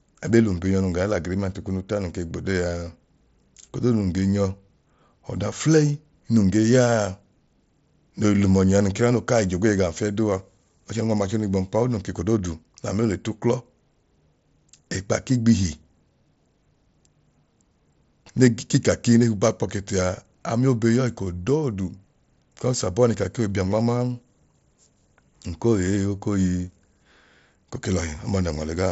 Abe lum bi nyọ nun gaa l'agreement kunu ta nun ke gbodee a, eko dooduma nun ke nyọ ọda fulẹlyi nun ge yaa noi lum ọnyẹ a nun ke lọyanoo kai j'ogweeye gam fiẹduu a, ọchẹ nun w'ọmachenu igbọmpaa odum ke ko doodu naa mio le t'uklọ ẹkpa k'igbihi ne ki ikaki ne hi back pocket a amio be yọọ eko doodu because abọọ n'ikaki oi bia nma maan, nkoo ẹẹ okoo ii nkoke lọhi, oọma nẹẹ unwalu igaa